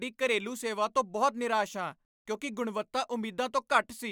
ਘਰੇਲੂ ਸੇਵਾ ਤੋਂ ਬਹੁਤ ਨਿਰਾਸ਼ ਹਾਂ ਕਿਉਂਕਿ ਗੁਣਵੱਤਾ ਉਮੀਦਾਂ ਤੋਂ ਘੱਟ ਸੀ।